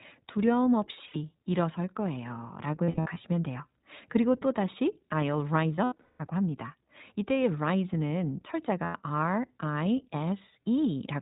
두려움 없이 일어설 거예요 라고 해석하시면 돼요. 그리고 또다시 I'll rise up 이라고 합니다. 이때의 rise는 철자가 R-I-S-E 라고